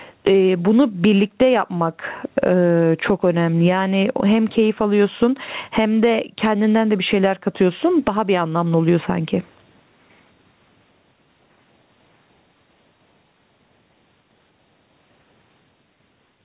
e, bunu birlikte yapmak e, çok önemli. Yani hem keyif alıyorsun hem de kendinden de bir şeyler katıyorsun. Daha bir anlamlı oluyor sanki.